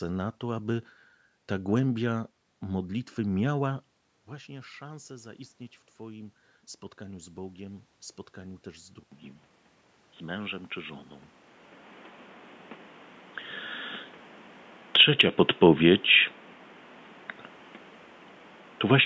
na to, aby ta głębia modlitwy miała właśnie szansę zaistnieć w Twoim spotkaniu z Bogiem, spotkaniu też z drugim, z mężem czy żoną. Trzecia podpowiedź to właśnie